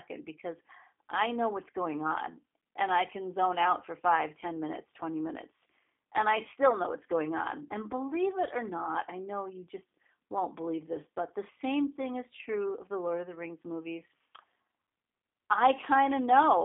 second, because I know what's going on, and I can zone out for five, ten minutes, 20 minutes, and I still know what's going on. And believe it or not, I know you just won't believe this, but the same thing is true of the Lord of the Rings movies I kind of know